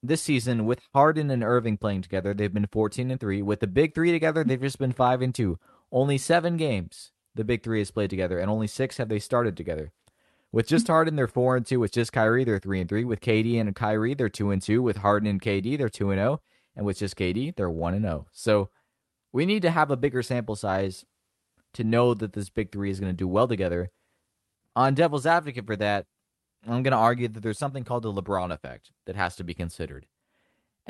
this season, with Harden and Irving playing together, they've been 14 and 3. With the big three together, they've just been 5 and 2. Only seven games the big three has played together, and only six have they started together. With just Harden, they're 4 and 2. With just Kyrie, they're 3 and 3. With KD and Kyrie, they're 2 and 2. With Harden and KD, they're 2 and 0. And with just KD, they're 1 and 0. So we need to have a bigger sample size to know that this big three is going to do well together on devil's advocate for that, I'm going to argue that there's something called the LeBron effect that has to be considered.